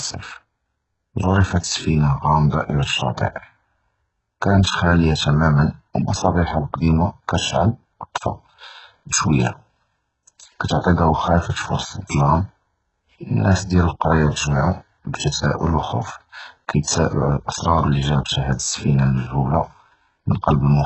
הַעַווָאסִף גְּרַפְת הַסַּפִינַה גַּאמְדָה אֵלַא הַשַאטְא', קַאנְת חַלִיַה תַּמָּא וּמְסָאבְּחָהּ הַקְּדִימָה קִתְשַעַל וְתִטְפָּא בַּשּוּיָא, קִתְעַטִי דּוּאָא חָאַאֶפְת פִוַסְט הַזְזָל, נָאס דִיַּל הַקְּרִיָּה תַּגַ'מְעוּ בִּתְסַאֵ'ל וְחּוּף, קִיְתְסַאֵ'לוּ עַל הַאֻסְרַאר לִי גּ'אבּתְהָ הַדֶּא הַסַּפִינַה הַמֻּגְ'הוּלָה מִן קַלְבּ הַמֻּחִיט